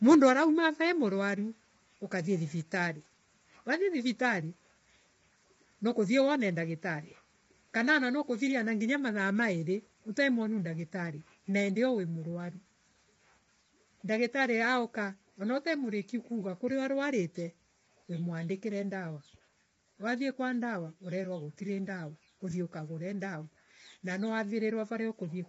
Mundu arauma ara emurwaru. akathie thibitari. athie thivitari nuukuthie wone ndagitari. Nadgitari auka ana utaemurekiu kuga kuria urwarite wi mwandikire dawa. Wathie kwa dawa urerwa gutiri dawa uthie ukagure dawa na niwathirirwa varia ukuthie